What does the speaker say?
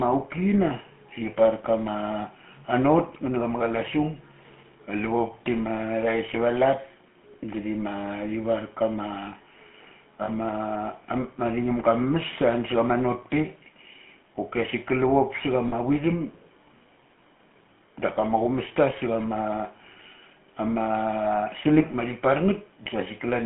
auki chana thi par kama anot nga na cha ma chalasung. Aluchop tima tait savalat di thi mo thi var kama, ama, am, thi ngim gama mames sa thun sa cha ma not pe. Choki asik ka luchop sa cha ma vitnum dak amumesta sa chama, ama salik ma thi par ngth da sa sik klana